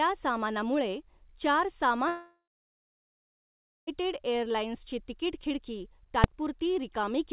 त्या सामानामुळे, चार सामान युनायटेड एअरलाइन्सची तिकीट खिडकी तात्पुरती रिकामी